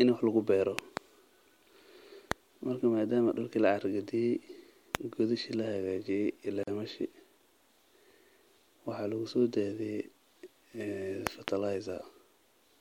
in wax lagu beero madama dulka lahaagajiye godashi la qode waxaa lagu diyaariye bacramin geedka lagu